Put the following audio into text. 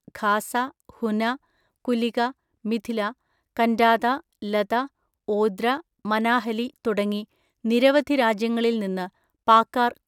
ഖാസ, ഹുന, കുലിക, മിഥില, കന്റാത, ലത, ഓദ്ര, മനാഹലി തുടങ്ങി നിരവധി രാജ്യങ്ങളിൽ നിന്ന് പാക്കാർ